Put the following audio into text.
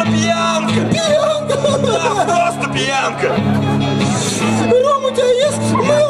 пьянка. Пьянка. Да, просто пьянка. Ром, у тебя есть мыл,